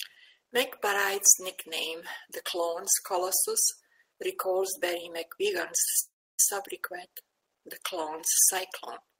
McBride's nickname, "The Clones Colossus", recalls Barry McGuigan's sobriquet "The Clones Cyclone".